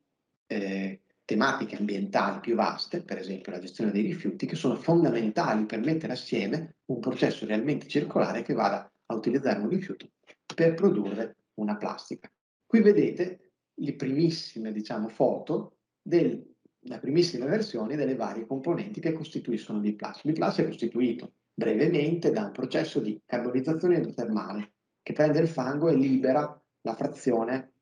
eh, tematiche ambientali più vaste, per esempio la gestione dei rifiuti, che sono fondamentali per mettere assieme un processo realmente circolare che vada a utilizzare un rifiuto per produrre una plastica. Qui vedete le primissime diciamo, foto del, la primissima versione delle varie componenti che costituiscono il biplastico. Il biplastico è costituito brevemente da un processo di carbonizzazione endotermale che prende il fango e libera la frazione